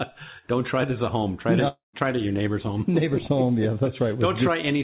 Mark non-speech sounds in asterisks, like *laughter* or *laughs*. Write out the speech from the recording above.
Don't try this at home. Try it no. try it at your neighbor's home. *laughs* Neighbor's home, yeah, that's right. *laughs* Don't try anything